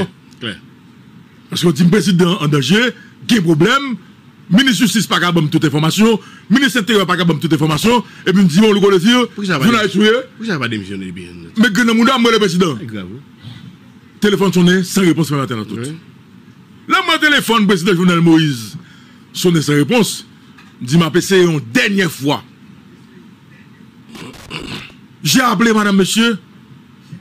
Kler, kler. Parce que dit le président en danger, il y a un problème. Ministre de justice pas capable toute information, ministre de n'a pas capable toute information et puis me dit on le dire, vous l'avez tué. Vous pas démissionné bien. Mais que nous moi le président. Hein. Téléphone sonné sans réponse matin toute. Là mon téléphone président journal Moïse sonné sans réponse. dis m'a PC une dernière fois. J'ai appelé madame monsieur